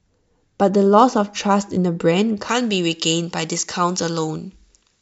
but the loss of trust in the brand can't be regained by discounts alone